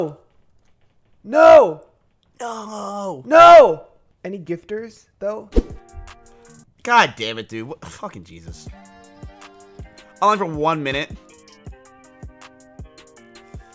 no, no, no. Any gifters, though? God damn it, dude. What, fucking Jesus. I'm on for one minute.